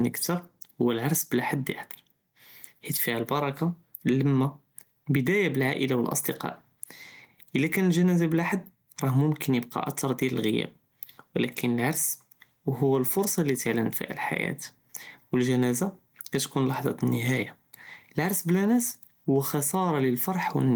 כתר הוא אלערס בלא חד יהדר, חית פיהא אלברכה, אללמה, בידהיה בעלעאילה ו אלאסקא, אלא קאן אלג'נאזה בלא אחד ראה מומכן ייבקה אטר דיאל אלג'יב, ולקין אלערס הוא אלפרסה לבידהא אלחייאה, ו אלג'נאזה تکון להזה אלנהאיה, אלערס בלא נאס הוא כחסרה ללפרחה ו